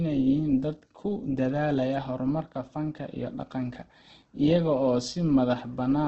yihiin dad ku dadaalaya horumarka fanka iyo dhaqanka, iyagoo si madax bannaan